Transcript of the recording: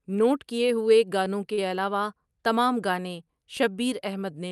note کئے ہوئے گانوں کے علاوہ تمام گانے شبیر احمد نے